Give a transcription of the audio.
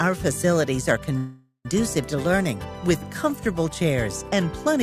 Our facilities are conducive to learning with comfortable chairs and plenty